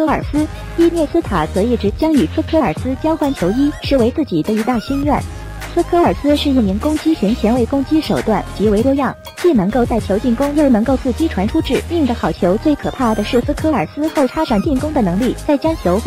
尔斯。伊涅斯塔则一直将与斯科尔斯交换球衣视为自己的一大心愿。斯科尔斯是一名攻击型前卫，攻击手段极为多样。既能够在球进攻，又能够伺机传出致命的好球。最可怕的是斯科尔斯后插上进攻的能力，在将球分